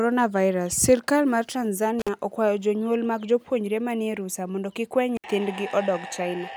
Coronavirus: Sirkal mar Tanzania okwayo jonyuol mag jopuonjre ma ni e rusa mondo kik we nyithindgi odog China